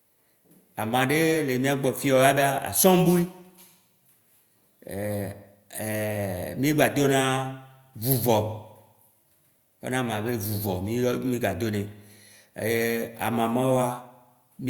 ama ɖe le mia gbɔ fiya woyɔna sɔŋboe, migba dona vuvɔ, wo yɔna ama be vuvɔ me gba do nɛ. Eye ama mawoa, mi